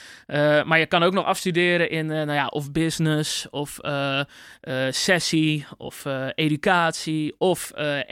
Eh, maar je kan ook nog afstuderen in, nou ja, of business, of sessie, of educatie, of